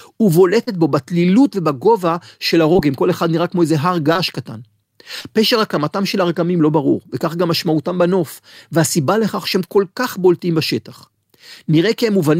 ובולטת בו בתלילות ובגובה של הרוגם, כל אחד נראה כמו איזה הר געש קטן. פשר הקמתם של הרקמים לא ברור, וכך גם משמעותם בנוף, והסיבה לכך שהם כל כך בולטים בשטח. נראה כי הם מובנים